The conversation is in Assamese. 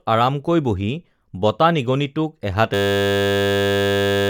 আৰামকৈ বহি বতা নিগনিটোক এহাতেৰে